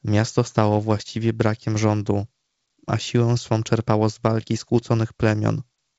Miasto stało właściwie brakiem rządu, a siłę swą czerpało z walki skłóconych plemion.